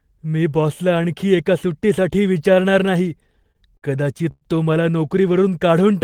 मी बॉसला आणखी एका सुट्टीसाठी विचारणार नाही. कदाचित तो मला नोकरीवरून काढून